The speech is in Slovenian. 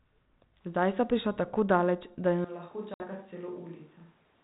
Zdaj sva prišla tako daleč, da naju lahko čaka celo ulica.